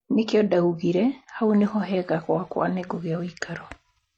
Nĩkĩo ndaugire hau nĩ ho hega gwakwa nĩngũgĩa ũikaro